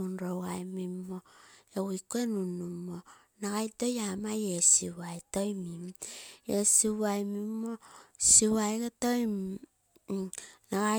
um toi rougai mimo nun nagai. Nagai to ama ee siwai toi mim egu siwai mimoolagai